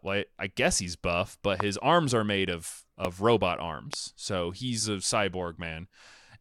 well, I guess he's buff, but his arms are made of of robot arms. So he's a cyborg man.